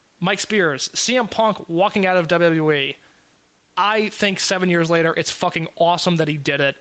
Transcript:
Mike Spears, CM Punk walking out of WWE. I think seven years later, it's fucking awesome that he did it.